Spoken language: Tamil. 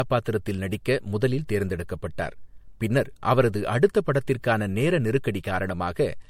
கதாபாத்திரத்தில் நடிக்க முதலில் தேர்ந்தெடுக்கப்பட்டார், பின்னர் அவரது அடுத்த படத்திற்கான நேர நெருக்கடி காரணமாக,